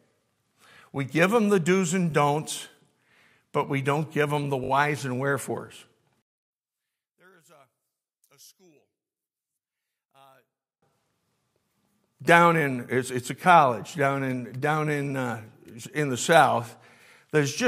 We give them the do's and don'ts, but we don't give them the whys and wherefores. There is a, a school uh, down in, it's, it's, a college down in, down in, uh, in the South that's just